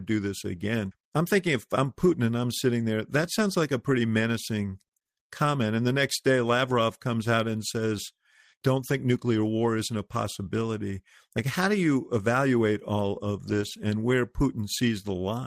do this again. I'm thinking if I'm Putin and I'm sitting there, that sounds like a pretty menacing comment. And the next day, Lavrov comes out and says, don't think nuclear war isn't a possibility. Like, how do you evaluate all of this and where Putin sees the line?